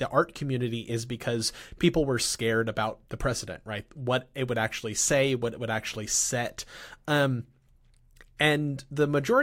the art community, is because people were scared about the precedent, right? What it would actually say, what it would actually set. Um, and the majority